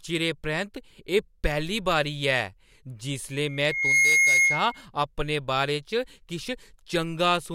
चिरें परैंत्त एह् पैह्‌ली बारी ऐ जिसलै में तुंʼदे कशा अपने बारे च किश चंगा